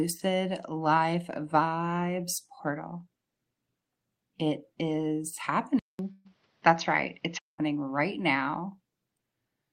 Lucid Life Vibes portal. It is happening. That's right. It's happening right now.